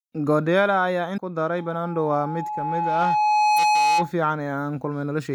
Guardiola ayaa ku daray: "Bernardo waa mid ka mid ah dadka ugu fiican ee aan la kulmay noloshayda."